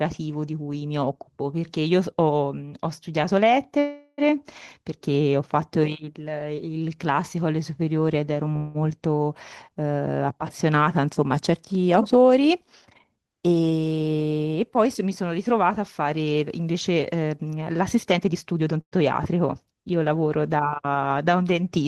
lavorativo di cui mi occupo, perché io s- ho, mhmm, ho studiato lettere, perché ho fatto il, il classico alle superiori ed ero molto eh, appassionata, insomma, a certi autori. E, e poi so- mi sono ritrovata a fare invece ehm, l'assistente di studio odontoiatrico. Io lavoro da, da un dentista